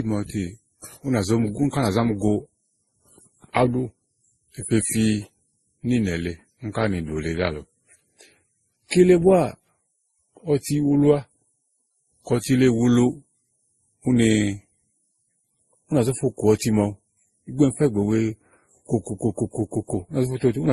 màawu tè únà za mi, úni ká nà zá mi go aɖu efe níìnɛ lèe úni ká nìɖò lèe ɖáàlɔ. kile búáà ɔti wulua ka ɔti le wùulu, úni ú nà zó fo kò ɔti màawu ígbɔ úni yifá ìgbè wèe kòkòkòkò kò, ú nàzá fo toto